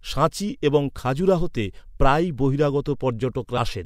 সাঁচি এবং খাজুরাহোতে প্রায়ই বহিরাগত পর্যটকরা আসেন।